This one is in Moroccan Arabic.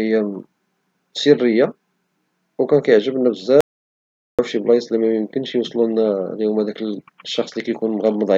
هي سرية وكان كيعجبنا بزاف فشي بلايص لي ميكنشي يوصلونا داك الشخص لي كيكون مغمض